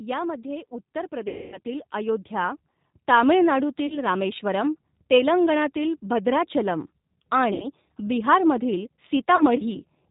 यामध्ये उत्तर प्रदेशातील अयोध्या, तामीळनाडूतील रामेश्वरम, तेलंगणातील भद्राचलम आणि बिहारमधील सीतामढी